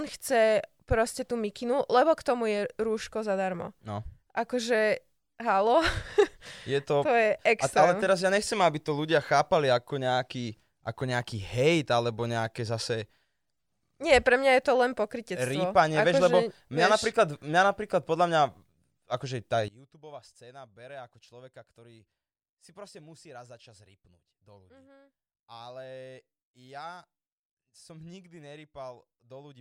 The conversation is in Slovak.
chce proste tú mikinu, lebo k tomu je rúško zadarmo. No. Akože halo. Je to... to je extrém. A, ale teraz ja nechcem, aby to ľudia chápali ako nejaký, ako nejaký hejt, alebo nejaké zase... Nie, pre mňa je to len pokrytectvo. Rýpanie, vieš, že, akože, lebo mňa, vieš... Napríklad, mňa napríklad, podľa mňa, akože tá YouTubeová scéna bere ako človeka, ktorý si proste musí raz za čas rýpnúť do ľudí. Mm-hmm. Ale ja som nikdy nerýpal do ľudí